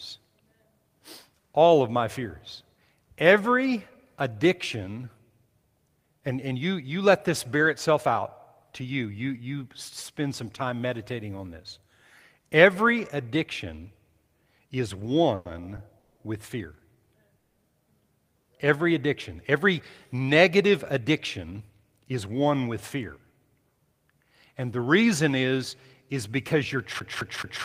All of my fears. Every addiction, and, and you, you let this bear itself out to you. you. You spend some time meditating on this. Every addiction is one with fear. Every addiction, every negative addiction is one with fear. And the reason is is because you're